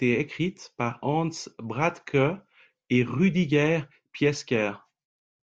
été écrite par Hans Bradtke et Rüdiger Piesker.